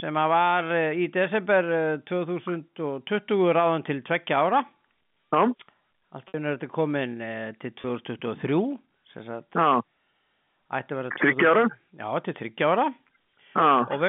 sem að var í desember 2020 ráðan til tvekja ára Já Allt í unni er þetta komin til 2023 Sess að ætti að vera 2000, Já, til tryggja ára Já. og